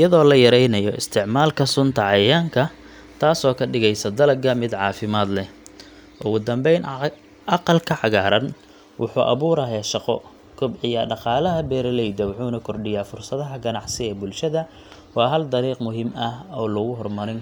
iyadoo la yareynayo isticmaalka sunta cayayaanka, taasoo ka dhigeysa dalagga mid caafimaad leh. Ugu dambeyn, aqalka cagaaran wuxuu abuurayaa shaqo, kobciyaa dhaqaalaha beeraleyda, wuxuuna kordhiyaa fursadaha ganacsi ee bulshada. Waa hal dariiq muhiim ah oo lagu horumarin